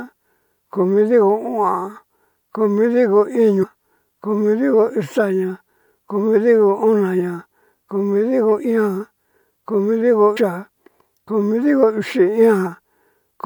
komidiko o 'on a, komidiko iñoa, komidiko uxaña, komidiko onaña, komidiko íín, komidiko uxi iin, komidiko uxi